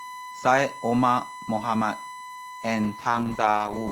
Syed Omar Mohamed and Tang Da Wu